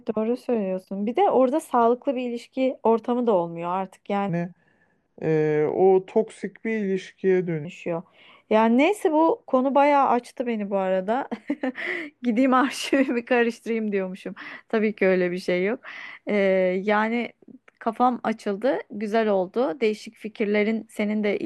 doğru söylüyorsun. Bir de orada sağlıklı bir ilişki ortamı da olmuyor artık. Yani e, o toksik bir ilişkiye dönüşüyor. Yani neyse bu konu bayağı açtı beni bu arada. Gideyim arşivimi karıştırayım diyormuşum. Tabii ki öyle bir şey yok. E, yani kafam açıldı. Güzel oldu. Değişik fikirlerin, senin de